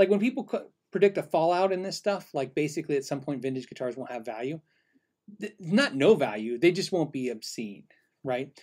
Like when people co- predict a fallout in this stuff, like basically at some point vintage guitars won't have value. Th- not no value, they just won't be obscene, right?